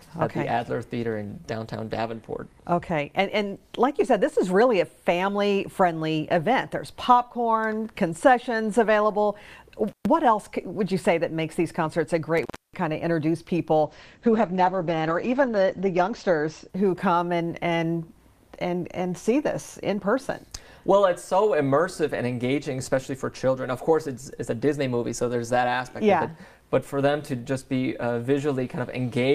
at the Adler Theater in downtown Davenport. Okay, and, and like you said, this is really a family-friendly event. There's popcorn, concessions available. What else would you say that makes these concerts a great kind of introduce people who have never been, or even the, the youngsters who come and, and and, and see this in person. Well, it's so immersive and engaging, especially for children. Of course, it's, it's a Disney movie, so there's that aspect yeah. of it but for them to just be uh, visually kind of engaged